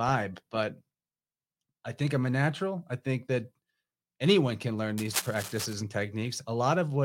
vibe. But I think I'm a natural. I think that anyone can learn these practices and techniques. A lot of what